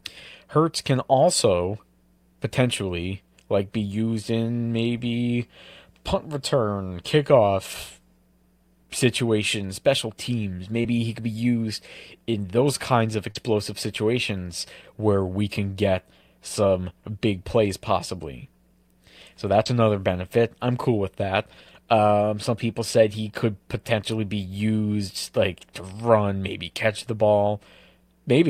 Hurts can also potentially like be used in maybe punt return, kickoff situations, special teams. Maybe he could be used in those kinds of explosive situations where we can get some big plays possibly. So that's another benefit. I'm cool with that. Um, some people said he could potentially be used like to run, maybe catch the ball. Maybe.